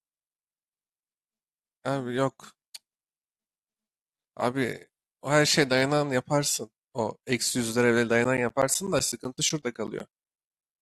Abi yok Abi o her şeye dayanan yaparsın. O eksi yüzlere bile dayanan yaparsın da sıkıntı şurada kalıyor.